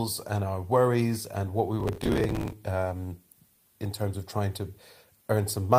and our worries and what we were doing um, in terms of trying to earn some